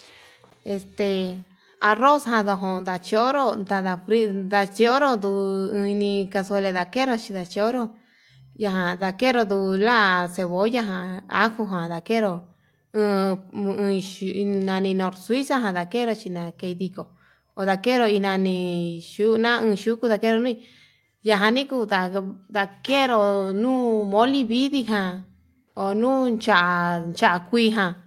Este arroz na jonaxhioro nadafri ndaxhioru nuu, uu uni casuela ndachero chí ndachioro ña ndakenru u la cebolla jan ajo jan ndakenru uun yuu nani, norzuisa jan ndakero chinakei ndiko hindakeru iin nani yuja yuku nakenu nui yajan ni kuu nda'a nda'a ndakeruu no'o moli vidii, jan unun cha'a ya'á kuijan